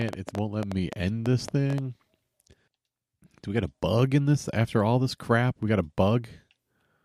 It won't let me end this thing. Do we got a bug in this? After all this crap, we got a bug.